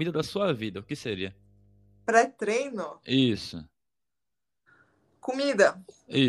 da sua vida, o que seria? Pré-treino? Isso. Comida?